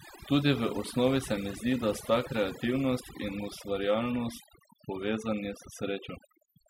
Tudi v osnovi se mi zdi, da sta kreativnost in ustvarjalnost povezani s srečo.